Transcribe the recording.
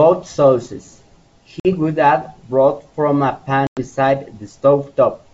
both sauces, he would add broth from a pan beside the stove top.